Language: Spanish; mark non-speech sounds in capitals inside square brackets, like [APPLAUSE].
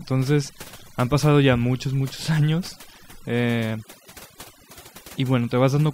Entonces, han pasado ya muchos, muchos [LAUGHS] años. Eh, y bueno, te vas dando